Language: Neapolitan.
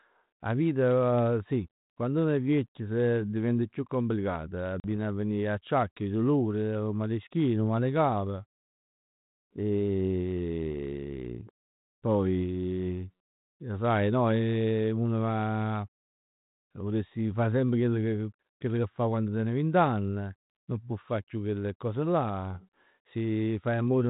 'A vit, sì. Quann uno è viecchj s'addivent chiù complicat. Abbian a venì gli acciacchi, 'e dulor, 'o male 'e schiena, 'o mal 'e cap. E poi sai e, uno va vuless fa semp chell che fa che fa quann ten vint'ann. Nun può fa chiù chelli cos là. Si fai l'ammor